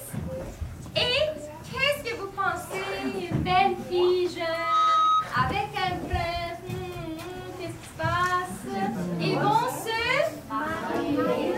Et qu'est-ce que vous pensez Une belle fille jeune, avec un prince. qu'est-ce qui se passe Ils vont se marier. Ils